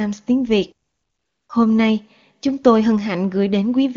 Times tiếng Việt. Hôm nay, chúng tôi hân hạnh gửi đến quý